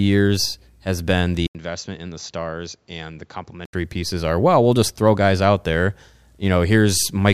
years has been the investment in the stars and the complementary pieces are well, we'll just throw guys out there. You know, here's Mike